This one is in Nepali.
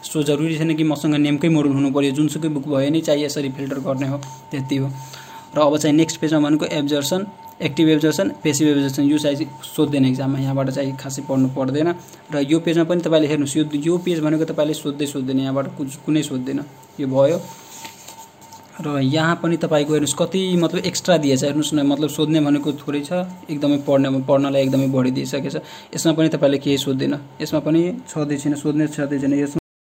सो जरुरी छैन कि मसँग नेमकै मोडुल हुनु पऱ्यो जुनसुकै बुक भयो नि चाहिँ यसरी फिल्टर गर्ने हो त्यति हो र अब चाहिँ नेक्स्ट पेजमा भनेको एब्जर्सन एक्टिभ एब्जर्सन पेसिभ एब्जर्सन यो चाहिँ सोध्दैन इक्जाममा यहाँबाट चाहिँ खासै पढ्नु पर्दैन र यो पेजमा पनि तपाईँले हेर्नुहोस् यो यो पेज भनेको तपाईँले सोध्दै सोध्दैन यहाँबाट कुनै सोध्दैन यो भयो र यहाँ पनि तपाईँको हेर्नुहोस् कति मतलब एक्स्ट्रा दिएछ हेर्नुहोस् न मतलब सोध्ने भनेको थोरै छ एकदमै पढ्न पढ्नलाई एकदमै बढी दिइसकेछ यसमा पनि तपाईँले केही सोध्दैन यसमा पनि छँदै छैन सोध्ने छँदै छैन यसमा